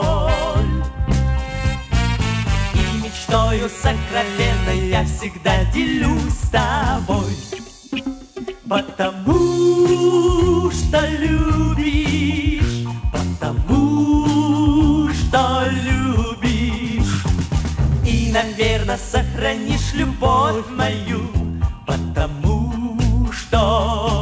И мечтою сокровенной я всегда делюсь с тобой. Потому что любишь наверное, сохранишь любовь мою, потому что